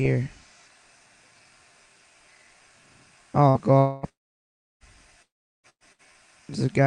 here. Oh, go all There's a guy